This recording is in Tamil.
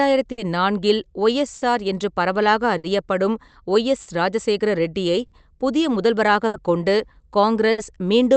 இரண்டாயிரத்து நான்கில் ஒய்எஸ்ஆர் என்று பரவலாக அறியப்படும் ஒய்எஸ் ராஜசேகர ரெட்டியைப் புதிய முதல்வராகக் கொண்டு காங்கிரஸ் மீண்டும்